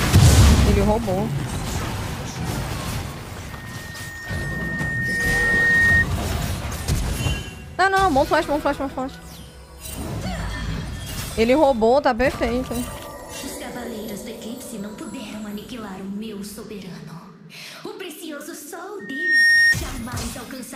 Ele roubou. Não, não, bom flash, bom flash, bom flash. Ele roubou, tá perfeito.